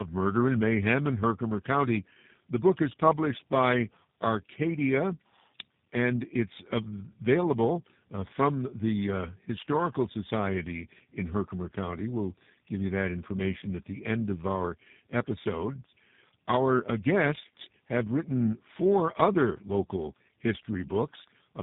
of Murder and Mayhem in Herkimer County. The book is published by Arcadia and it's available uh, from the uh, Historical Society in Herkimer County. We'll give you that information at the end of our episode. Our uh, guests have written four other local history books